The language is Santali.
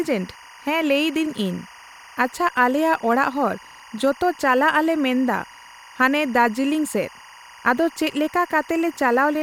ᱮᱡᱮᱱᱴ, ᱦᱮᱸ᱾ ᱞᱟᱹᱭᱫᱟᱹᱧ ᱤᱧ ᱟᱪᱪᱷᱟ ᱟᱞᱮᱭᱟᱜ ᱚᱲᱟᱜ ᱦᱚᱲ ᱡᱚᱛᱚ ᱪᱟᱞᱟᱜ ᱟᱞᱮ ᱢᱮᱱᱫᱟ ᱦᱟᱱᱮ ᱫᱟᱨᱡᱤᱞᱤᱝ ᱥᱮᱡ᱾ ᱟᱫᱚ ᱪᱮᱫᱞᱮᱠᱟ ᱠᱟᱛᱮ ᱞᱮ ᱪᱟᱞᱟᱣ